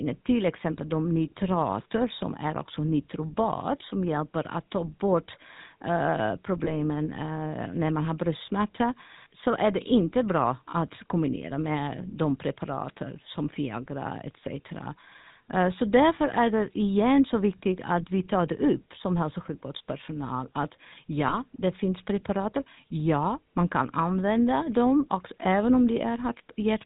till exempel de nitrater som är också nitrobat som hjälper att ta bort uh, problemen uh, när man har bröstsmärta så är det inte bra att kombinera med de preparater som Fiagra, etc. Eh, så därför är det igen så viktigt att vi tar det upp som hälso och sjukvårdspersonal att ja, det finns preparat. Ja, man kan använda dem också, även om det är